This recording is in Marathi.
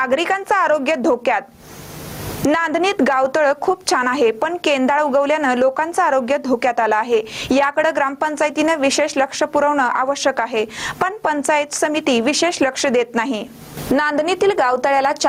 नागरिकांचं आरोग्य धोक्यात नांदणीत गावतळ खूप छान आहे पण केंदाळ उगवल्यानं लोकांचं आरोग्य धोक्यात आलं आहे याकडे ग्रामपंचायतीनं विशेष लक्ष पुरवणं आवश्यक आहे पण पंचायत समिती विशेष लक्ष देत नाही नांदणीतील गावतळ्याला